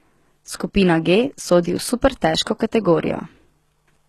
Skupina G sodi v super težko kategorijo.